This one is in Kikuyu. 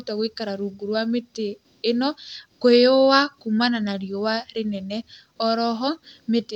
gũikara rungu rwa mĩtĩ ĩno, kũĩyũwa kuumana na riũa rĩnene. Oroho, mĩtĩ